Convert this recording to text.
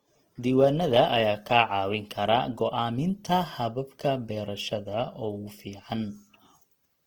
Diiwaanada ayaa kaa caawin kara go'aaminta hababka beerashada ugu fiican.